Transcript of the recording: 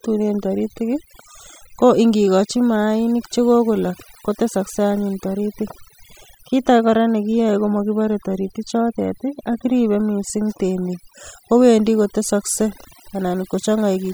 korutunen taritik ii ko ingigochi maanik che kogolok kotesakaksei anyun taritik. Kit age kora ne kiyae ko magibore tarik chotet ii ak kiribe mising temik, kowendi kotesakse anan ko changaitu